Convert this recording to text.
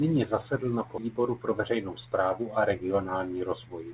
Nyní zasedl na post výboru pro veřejnou správu a regionální rozvoj.